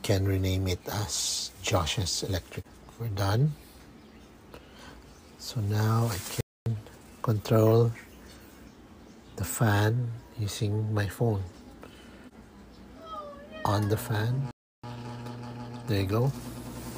can rename it as Josh's Electric. We're done. So now I can control the fan using my phone. On the fan. There you go.